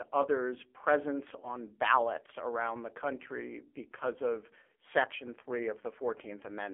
others' presence on ballots around the country because of Section 3 of the 14th Amendment.